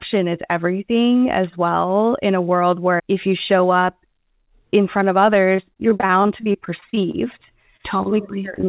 is everything as well in a world where if you show up in front of others, you're bound to be perceived totally certain